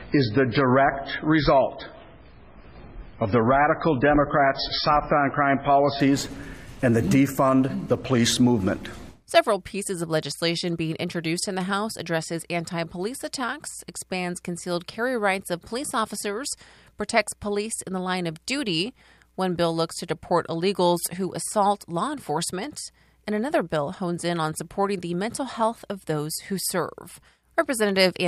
is the direct result of the radical Democrats' soft on crime policies and the defund the police movement. Several pieces of legislation being introduced in the House addresses anti-police attacks, expands concealed carry rights of police officers, protects police in the line of duty. One bill looks to deport illegals who assault law enforcement, and another bill hones in on supporting the mental health of those who serve. Representative